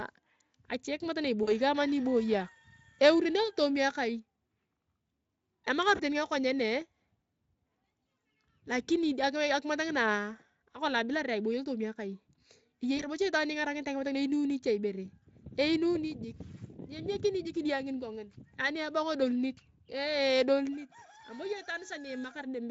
ache kimat na iboi kama anieboiyo ayong, eureni alootomi akai. Emakar tani ngakonyen, lakini akimat nginaa nakolong abilarea, iboyi alotooma akai, eyei robo cha itaan ni ingarakinit akimat ngina ni eunini cha ibere einuni jik nyimiekini jik idia ngini kongin. Ani ebong edolunit, lee edolunit, anibo iyong itaan sasa ni imakar mbele